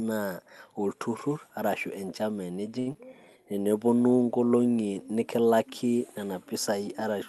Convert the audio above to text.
naa, olturrur arashu enchama tenijing',neponu nkolong'i nikilaki nena pisai arashu